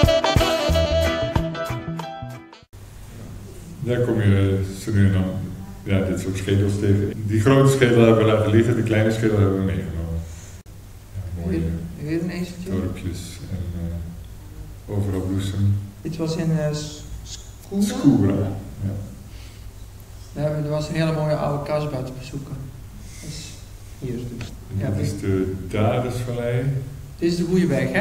Daar kom je zo dan ja, dit soort schedels tegen. Die grote schedel hebben we laten liggen, de kleine schedel hebben we meegenomen. Ja, mooie weer een dorpjes en eh, overal bloesem. Dit was in uh, er was een hele mooie oude kasbah te bezoeken. hier dus. dit is de Dadesvallei. Dit is de goede weg, hè?